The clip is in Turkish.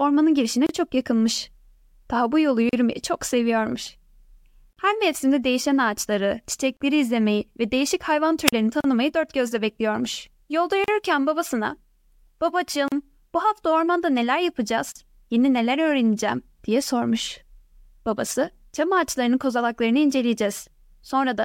ormanın girişine çok yakınmış. Taha bu yolu yürümeyi çok seviyormuş. Her mevsimde değişen ağaçları, çiçekleri izlemeyi ve değişik hayvan türlerini tanımayı dört gözle bekliyormuş. Yolda yürürken babasına ''Babacığım, bu hafta ormanda neler yapacağız? Yeni neler öğreneceğim? diye sormuş. Babası, çam ağaçlarının kozalaklarını inceleyeceğiz. Sonra da